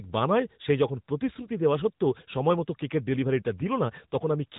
বানায় সে যখন প্রতিশ্রুতি দেওয়া সত্ত্বেও সময়মতো কেকের ডেলিভারিটা দিল না, তখন আমি